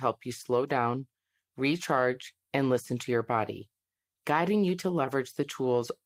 help you slow down, recharge, and listen to your body, guiding you to leverage the tools